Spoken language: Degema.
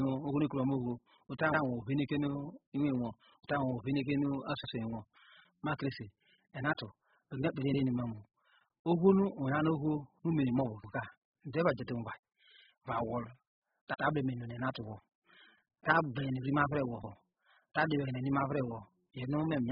nevotumamu oho utanwo oveneken inwinwo utanywowo oveniken asweinwo makrese enahi megunekperinimamu ohonu unyan oho umemovuka do evajatumuvay vawuta blemenu nu anatuwo ta gbey nu imoavrewo tadivehine nu imo avrewo iyonumeminyan